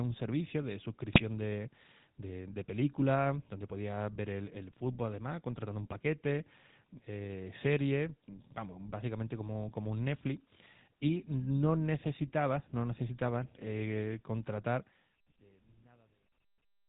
un servicio de suscripción de, películas, donde podías ver el, fútbol además, contratando un paquete, eh, serie, vamos, básicamente como, como un Netflix y no necesitabas, no necesitabas eh, contratar eh, nada de Movistar. Bueno,